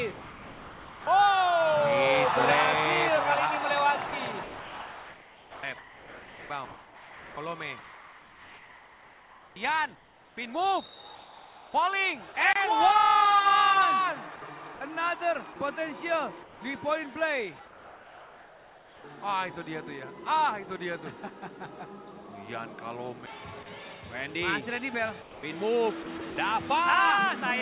Oh, oh, itu berhasil kali ini melewati. Kaleb, defensive rebound. Dengan ya, Golome. Matian, pin spin move. Falling, and one! Another potential three point play. Ah, itu dia tuh ya. Ah, itu dia tuh. Gian Kalome. Wendy. Masih ready Bel. Spin move. Dafa. Ah, saya.